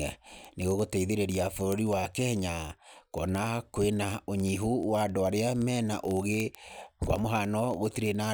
nĩgũgũteithĩrĩria bũrũri wa Kenya kuona kwĩ na ũnyihu wa andũ arĩa me na ũũgĩ, kwa mũhano gũtirĩ na